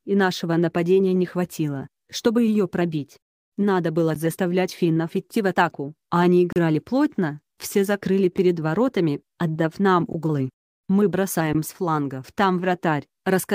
и нашего нападения не хватило, чтобы ее пробить. Надо было заставлять финнов идти в атаку, а они играли плотно, все закрыли перед воротами, отдав нам углы. «Мы бросаем с флангов, там вратарь», — рассказал